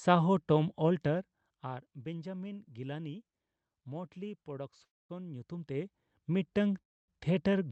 ᱥᱟᱦᱚ, Tom Alter ᱟᱨ Benjamin Gilani Motley productions ᱧᱩᱛᱩᱢᱛᱮ ᱢᱤᱫᱴᱟᱝ ᱛᱷᱤᱭᱮᱴᱟᱨ